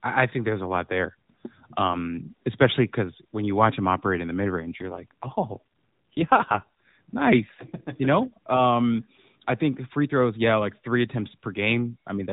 I, I, think there's a lot there um, especially because when you watch him operate in the mid range, you're like, oh, yeah, nice. You know, um, I think free throws, yeah, like three attempts per game. I mean,